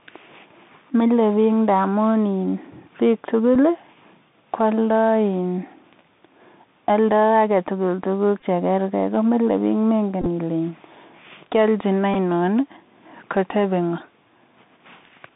Mile bik ndamun bik tukuli kwoldo oldo agetukul tukuk chekergee komile bik menge Ile kikochin oino nii kotebi ngo.